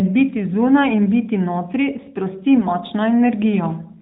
biti zunaj in biti notri sprosti močno energijo.